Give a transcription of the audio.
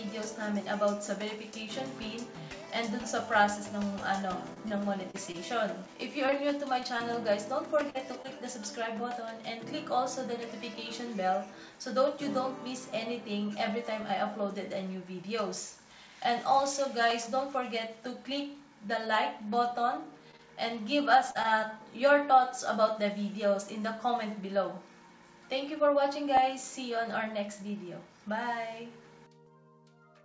videos namin about sa verification pin and dun sa process ng ano ng monetization. If you are new to my channel guys, don't forget to click the subscribe button and click also the notification bell so don't you don't miss anything every time I uploaded a new videos. And also guys, don't forget to click the like button and give us uh, your thoughts about the videos in the comment below. Thank you for watching guys. See you on our next video. Bye!